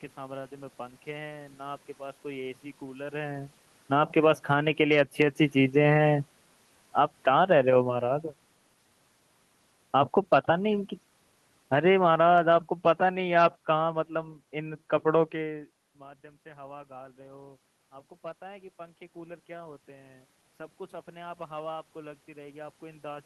साम्राज्य में पंखे हैं ना आपके पास कोई एसी कूलर है ना आपके पास खाने के लिए अच्छी अच्छी चीजें हैं आप कहाँ रह रहे हो महाराज आपको पता नहीं अरे महाराज आपको पता नहीं आप कहाँ मतलब इन कपड़ों के माध्यम से हवा गाल रहे हो आपको पता है कि पंखे कूलर क्या होते हैं सब कुछ अपने आप हवा आपको लगती रहेगी आपको इन दासियों